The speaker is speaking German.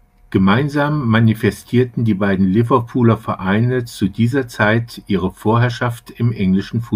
Gemeinsam manifestierten die beiden Liverpooler Vereine zu dieser Zeit ihre Vorherrschaft im englischen